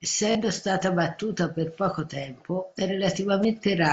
Essendo stata battuta per poco tempo è relativamente rara.